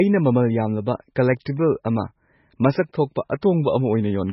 ꯑꯩꯅ ꯃꯃꯜ ꯌꯥꯝꯂꯕ ꯀꯜꯂꯦꯛꯇꯤꯕꯜ ꯑꯃ ꯃꯁꯛ ꯊꯣꯛꯄ ꯑꯇꯣꯡꯕ ꯑꯃ ꯑꯣꯏꯅ ꯌꯣꯟꯈ꯭ꯔꯦ꯫